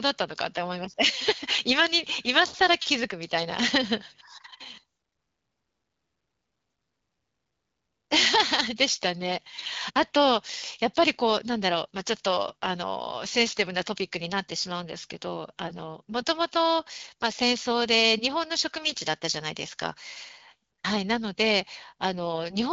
だったのかって思いました。今に、今更気づくみたいな でしたね。あと、やっぱりこう、なんだろう、まあ、ちょっと、あの、センシティブなトピックになってしまうんですけど、あの、もともと、まあ、戦争で日本の植民地だったじゃないですか。はい。なので、あの、日本